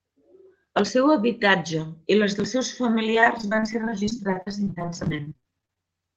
El seu habitatge i les dels seus familiars van ser registrades intensament.